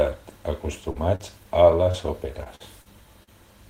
ciutat, acostumats a les òperes.